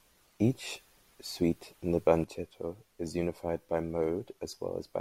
Each suite in the "Banchetto" is unified by mode as well as by